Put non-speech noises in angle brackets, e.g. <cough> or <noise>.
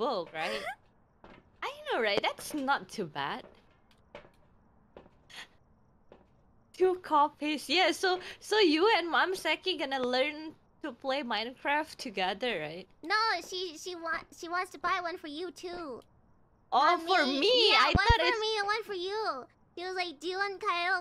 book, right? <laughs> I know, right? That's not too bad. Two copies. Yeah, so so you and Mom Seki gonna learn to play Minecraft together, right? No, she she wants she wants to buy one for you too. Oh, for me? Yeah, I one thought for it's... me and one for you. He was like, "Do you and Kaela